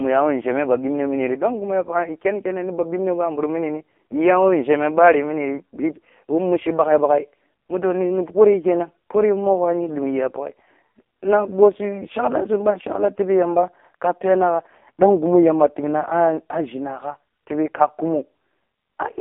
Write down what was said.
ya nzheme ba bibne mini ri, dom gimu ya bakkunni kene nib a bibne bambarum mini iyawo nzhare bari mini ni bi wo might ba ghaiba ghai mud oni pore kenan, pore mogho nig imu iya pakhe na ɓo si shagla sum, ba shagla tebe yamba ka pen agha dom gumu yamba tighni a-a zhenang gha tebe ka kumo